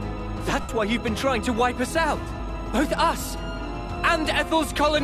That's why you've been trying to wipe us out! Both us! And Ethel's Colony